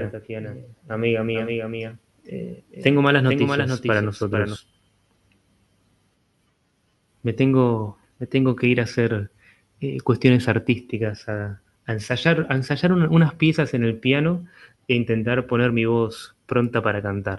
Tatiana, eh, amiga mía. Eh, tengo malas noticias para nosotros. Me tengo, me tengo que ir a hacer eh, cuestiones artísticas, a, a ensayar, a ensayar un- unas piezas en el piano e intentar poner mi voz pronta para cantar.